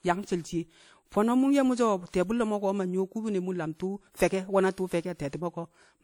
yang she̱l shiye. Fo̱no̱ mu̱ nye̱ mu̱ so̱ ti̱ye̱ bu̱lle̱ mo̱ ko̱ ma nyu̱wo̱ kubune mu̱ so̱ mu̱ nlam tu̱u̱ fe̱k e̱, nwe̱ na tu̱u̱ fe̱k a te̱ti̱me̱ ko̱?